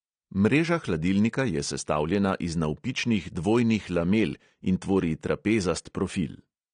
Mreža hladilnika je sestavljena iz navpičnih dvojnih lamel in tvori trapezast profil.